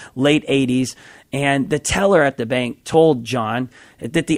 late 80s. And the teller at the bank told John that the